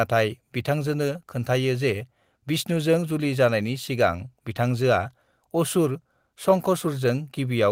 नाथाय बिथंजोनो खोनथायो जे विष्णुजों जुलि जानाइनि सिगां बिथंजोआ असुर शंखचूड़जों गिबिआव